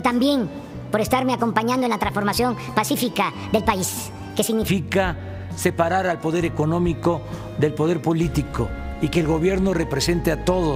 también por estarme acompañando en la transformación pacífica del país, que significa separar al poder económico del poder político y que el gobierno represente a todos,